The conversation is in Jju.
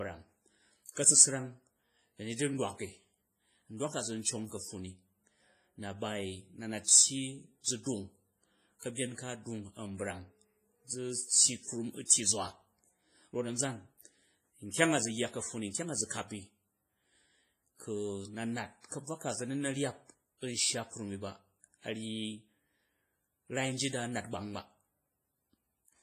brang, ka̱fsufsrang da̱ni di ndwak i ndwak ga zu n cong ka̱pffun ni na na tyyi zu̱ dung, ka̱byen ka a̱ dung a̱n brang zu̱ tyyi krem u̱ tyyi zwa rot a̱nzan nkyang a zu yya ka̱pffun ni, nkyang a za kap i ku na nat ka̱buwa zu na̱ na ryap un ashya krum ni ba, rai njit da nu nat bang ba,